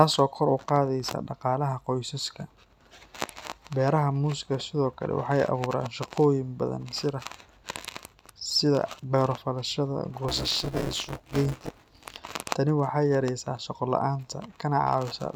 taasoo kor u qaadaysa dhaqaalaha qoysaska. Beeraha muuska sidoo kale waxay abuuraan shaqooyin badan sida beero-falashada, goosashada iyo suuq-geynta. Tani waxay yareysaa shaqo la’aanta kana caawisaa